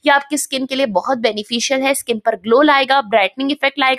यह आपकी स्किन के लिए बहुत बेनिफिशियल है स्किन पर ग्लो लाएगा ब्राइटनिंग इफेक्ट लाएगा